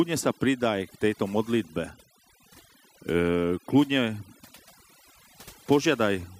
kľudne sa pridaj k tejto modlitbe. E, kľudne požiadaj